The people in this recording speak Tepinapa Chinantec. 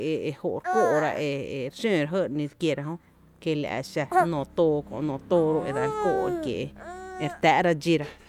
e jó’ re kóó’ra e re xóóra lajy e ï re kiera jö, kiela’ xa nóoó tóó kö, nóoó tóó edsel kóó’ ekiee’ ere tá’ra dxíra.